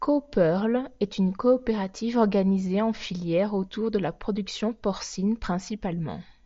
Cooperl est une coopérative organisée en filière autour de la production porcine principalement.